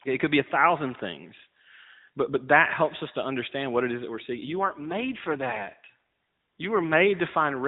It could be a thousand things. But, but that helps us to understand what it is that we're seeking. You aren't made for that. You were made to find